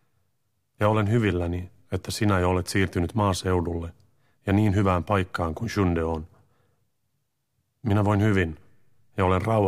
Ja olen hyvilläni, että sinä jo olet siirtynyt maaseudulle ja niin hyvään paikkaan kuin Shunde on. Minä voin hyvin ja olen